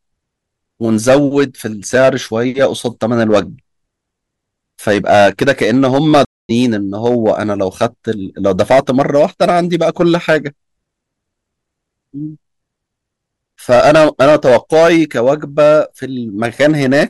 ونزود في السعر شوية قصاد تمن الوجبة فيبقى كده كأن هم ضامنين ان هو انا لو خدت ال... لو دفعت مرة واحدة انا عندي بقى كل حاجة مم. فانا انا توقعي كوجبه في المكان هناك